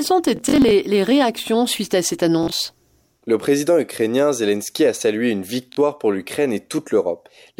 ont été les, réactions suite à cette annonce le président ukrainien Zelensky a salué une victoire pour l'Ukraine et toute l'Europe.